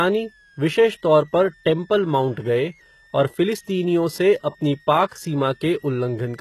विशेष तौर पर, Temple Mount गये, और फ़िलिस्तीनियों से अपनी पाक सीमा के उल्लंघन